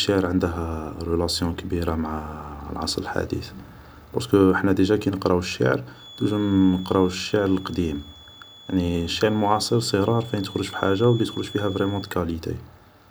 الشعر عنده رولاسيون كبيرة مع العصر الحديث بارسكو حنا ديجا كي نقراو الشعر توجور نقراو الشعر القديم يعني الشعر المعاصر سي رار فاين تخرج في حاجة و لي تخرج فيها فريمون دو كاليتي